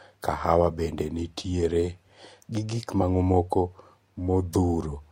kahawa bende nitiere gi gik mamoko ma othuro